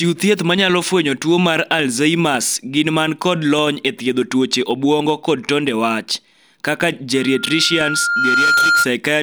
thieth ma nyalo fwenyo tuo mar 'Alzheimers' gin man kod lony e thiedho tuoche obuongo kod tonde wach, kaka 'geriatricians', 'geriatric psychiatrists',